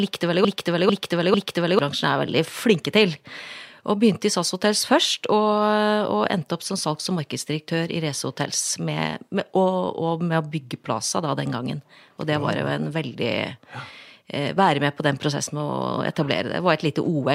hotellbransjen er veldig flinke til. Og begynte i SAS Hotels først, og, og endte opp som salgs- og markedsdirektør i Race Hotels. Med, med, og, og, med å bygge Plaza da den gangen. Og det var jo en veldig eh, Være med på den prosessen med å etablere det. Det var et lite OL